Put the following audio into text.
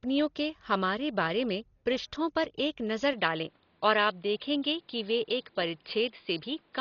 कंपनियों के 'हमारे बारे में' पृष्ठों पर एक नज़र डालें और आप देखेंगे कि वे एक परिच्छेद से भी